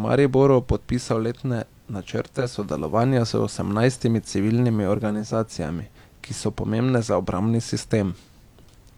Mariboru podpisal letne načrte sodelovanja z osemnajstimi civilnimi organizacijami, ki so pomembne za obrambni sistem.